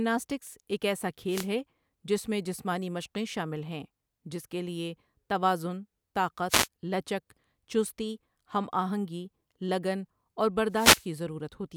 gymnastics ایک ایسا کھیل ہے جس میں جسمانی مشقیں شامل ہیں جس کے لۓ توازن، طاقت، لچک، چستی، ہم آہنگی، لگن اور برداشت کی ضرورت ہوتی